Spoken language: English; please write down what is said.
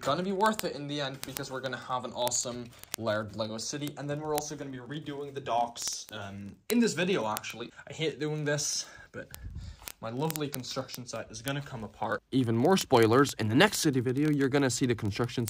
gonna be worth it in the end because we're gonna have an awesome layered Lego city. And then we're also gonna be redoing the docks um, in this video, actually. I hate doing this, but my lovely construction site is gonna come apart. Even more spoilers, in the next city video, you're gonna see the construction